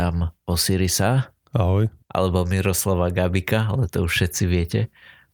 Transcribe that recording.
vítam Osirisa. Ahoj. Alebo Miroslava Gabika, ale to už všetci viete.